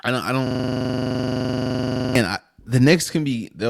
I don't I don't again I, the Knicks can be they'll